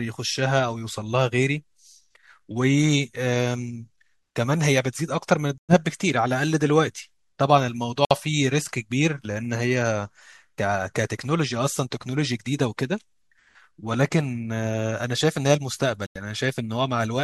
يخشها او يوصل لها غيري و آم، كمان هي بتزيد اكتر من الذهب بكتير على الاقل دلوقتي طبعا الموضوع فيه ريسك كبير لان هي ك- كتكنولوجيا اصلا تكنولوجيا جديده وكده ولكن آه، انا شايف ان هي المستقبل يعني انا شايف ان هو مع